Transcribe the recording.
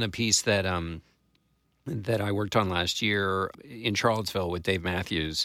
a piece that um that I worked on last year in Charlottesville with Dave Matthews